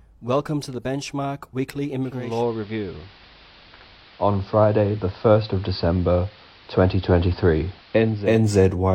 Welcome to the Benchmark Weekly Immigration Law Review. On Friday, the 1st of December 2023, NZYQ